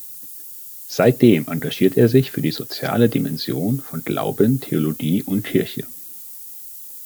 Seitdem engagiert er sich für die "soziale Dimension von Glauben, Theologie und Kirche".